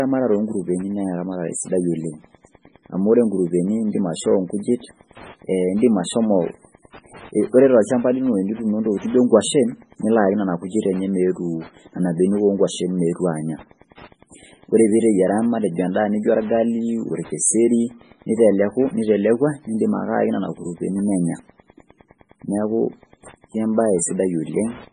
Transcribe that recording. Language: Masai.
eramatare onkurupeni neeramatare sidai oleng' amu ore nkurupeni indim aishoo nkujit eeh indim ashomo, ore tolchamba lino enituuno ntokitin nijo nkuashin niloaaki nena kujit enche meetuu nena benek oonkuashin meetu aanya. Ore piiteyiera endaa matejo nijo orgalii, olkeseri, nitelekua nindim ake aaki nena kurupeni nenya. Neaku kembaye sidai oleng'